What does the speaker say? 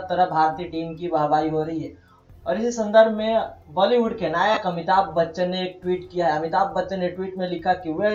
तरफ भारतीय टीम की वाहवाही हो रही है और इसी संदर्भ में बॉलीवुड के नायक अमिताभ बच्चन ने एक ट्वीट किया है अमिताभ बच्चन ने ट्वीट में लिखा कि वेल